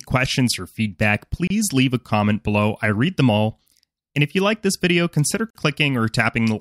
questions or feedback, please leave a comment below. I read them all, and if you like this video, consider clicking or tapping the